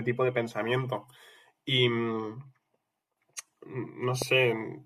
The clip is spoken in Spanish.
tipo de pensamiento. Y mm, no sé,